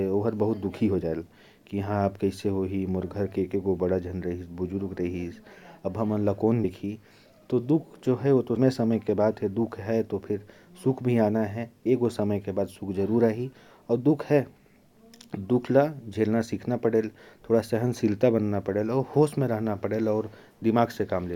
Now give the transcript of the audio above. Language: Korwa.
आए ही